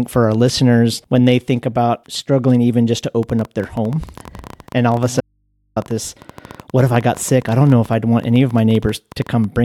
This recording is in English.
for our listeners when they think about struggling even just to open up their home and all of a sudden about this what if I got sick? I don't know if I'd want any of my neighbors to come bring